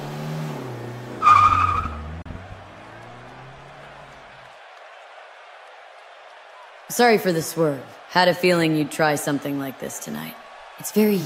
Sorry for the swerve. Had a feeling you'd try something like this tonight. It's very